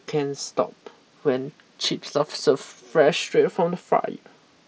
can't stop when chips are for served fresh straight from the fryer